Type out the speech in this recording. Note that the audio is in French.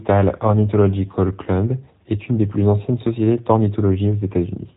Nuttall Ornithological Club est une des plus anciennes sociétés d'ornithologie aux États-Unis.